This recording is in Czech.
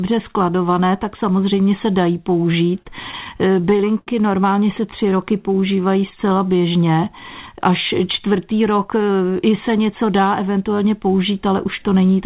dobře skladované, tak samozřejmě se dají použít. E, bylinky normálně se tři roky používají zcela běžně, až čtvrtý rok e, i se něco dá eventuálně použít, ale už to není